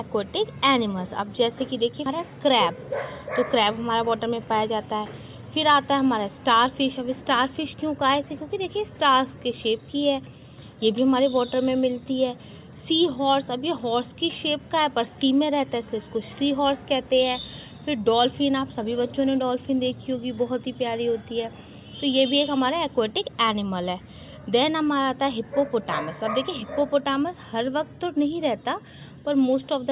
aquatic animals अब जैसे कि देखिए हमारा क्रैब तो क्रैब हमारा वाटर में पाया जाता है फिर आता है हमारा स्टार फिश अब स्टार फिश क्यों कहा इसे क्योंकि देखिए स्टार्स के शेप की है ये भी हमारे वाटर में मिलती है सी हॉर्स अब ये हॉर्स की शेप का है पर सी में रहता है इसलिए इसको सी हॉर्स कहते हैं फिर डॉल्फिन आप सभी बच्चों ने डॉल्फिन देखी होगी बहुत ही प्यारी होती है तो ये भी एक हमारा एक्वेटिक एनिमल है देन हमारा आता है हिप्पोपोटामस अब देखिए हिप्पोपोटामस हर वक्त तो नहीं रहता पर मोस्ट ऑफ